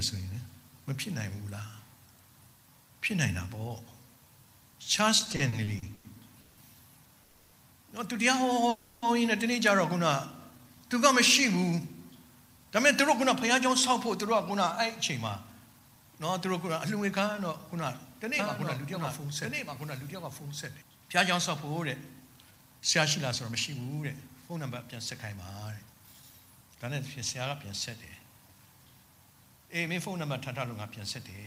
ို့ဆိုရင်မဖြစ်နိုင်ဘူးလားဖြစ်နိုင်တာပေါ့ Charles Stanley နော်သူတရားဟောဟောရင်းနဲ့တနေ့ကျတော့ခုနသူကမရှိဘူးဒါပေမဲ့သူတို့ခုနဖခင်ကြောင့်ဆောက်ဖို့သူတို့ကခုနအဲ့အချိန်မှာနော်သူတို့ခုနအလှူငွေခံတော့ခုနတနေ့မှာခုနလူတယောက်ကဖုန်းဆက်တယ်ဖခင်ကြောင့်ဆောက်ဖို့တဲ့ဆရာရှိလားဆိုတော့မရှိဘူးတဲ့ဖုန်းနံပါတ်ပြန်ဆက်ခိုင်းပါတဲ့ဒါနဲ့ဖြစ်ဆရာကပြန်ဆက်တယ်အေးမင်းဖုန်းနံပါတ်ထပ်ထပ်လို့ငါပြန်ဆက်တယ